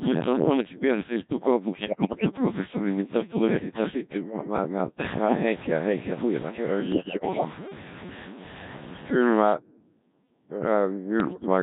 no nyt on, onneksi vieressä istuu kaupunkiekologian professori, niin tämä tulee heti tämä sitten. Mä, mä, mä tässä vähän Heikkiä, heikkiä tuijotankin. Joo. Kyllä myrkyt